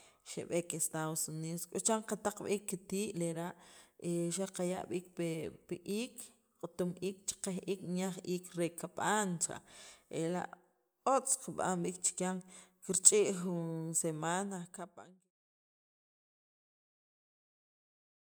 xeb'eek estados Unidos k'o chiran qataq b'iik kitii' lera' xa' qaya' b'iik pi iik q'utum iik cheqe'j iik nik'yaj re kob'an cha ela' otz kab'an b''ik chikyan kikch'i' jun semana kapan kela' jun ti'ej la' qas ke' kitijek